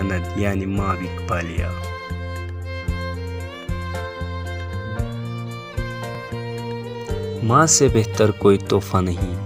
जन्नत यानी माँ भी कमा लिया माँ से बेहतर कोई तोहफा नहीं